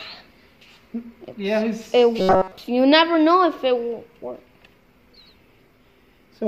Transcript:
Yes. it works. You never know if it will work.